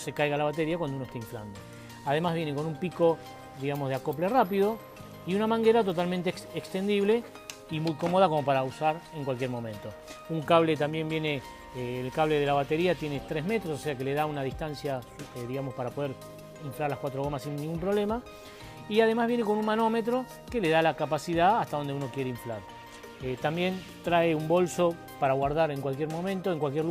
se caiga la batería cuando uno esté inflando. Además viene con un pico, digamos, de acople rápido y una manguera totalmente extendible y muy cómoda como para usar en cualquier momento. Un cable también viene, eh, el cable de la batería tiene 3 metros, o sea que le da una distancia, eh, digamos, para poder inflar las cuatro gomas sin ningún problema. Y además viene con un manómetro que le da la capacidad hasta donde uno quiere inflar. Eh, también trae un bolso para guardar en cualquier momento, en cualquier